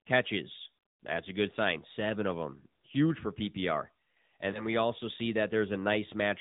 Catches, that's a good sign. Seven of them. Huge for PPR. And we also see that there's a nice matchup